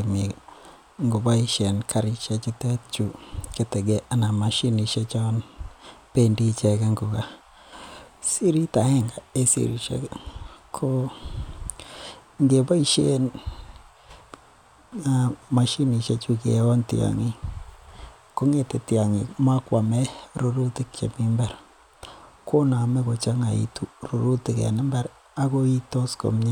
ingobasien temik karisiek chegetege chon bendi icheken sirit aenge en sirisiek ih ko ingeboisien mashinisiek chu keon tiang'ik, kong'ete tiang'ik komakoame rurutik chemi Imbar. Ko ame kochang'itu rurutik en imbar ago akoitos komie